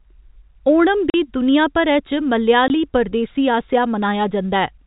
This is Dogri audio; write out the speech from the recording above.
ओणम बी दुनिया भरै च मलयाली परदेसी आसेआ मनाया जंदा ऐ।